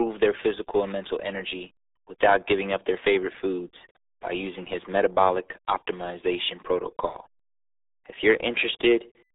their physical and mental energy without giving up their favorite foods by using his metabolic optimization protocol. If you're interested